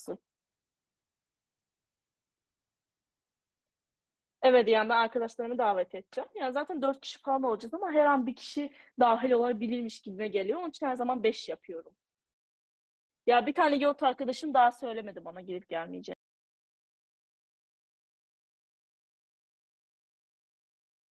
Evet yani ben arkadaşlarımı davet edeceğim. Yani zaten 4 kişi falan olacağız ama her an bir kişi dahil olabilirmiş gibime geliyor. Onun için her zaman 5 yapıyorum. Ya bir tane yurt arkadaşım daha söylemedi bana gelip gelmeyeceğini.